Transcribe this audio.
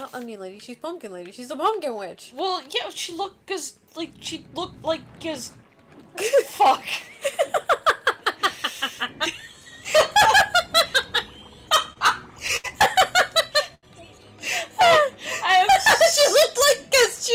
not Onion Lady. She's Pumpkin Lady. She's the Pumpkin Witch. Well, yeah, she looked cause like she looked like cause fuck.